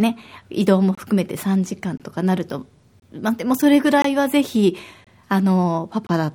ね、移動も含めて3時間とかなると、まあ、でもそれぐらいはぜひ、あの、パパだっ